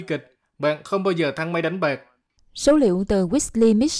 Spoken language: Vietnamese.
kịch, bạn không bao giờ thăng máy đánh bạc. Số liệu từ Wesley